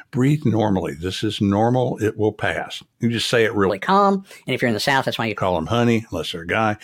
Breathe normally. This is normal. It will pass. You just say it really calm. And if you're in the South, that's why you call them honey, unless they're a guy.